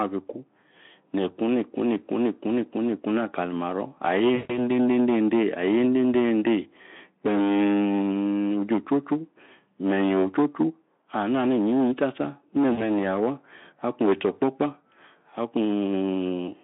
abiku neeyi ikuna ikuna lleuna ikuna ikuna ikuna kali maro̱ ayendendendedende eeyi ayendendende eeyi kpeeem uji ochwochu, manyi ochwochu, anana inyiyi tsatsa me̱me̱ neeyi wa. Akung etsi o̱kpo̱kpa, akunnng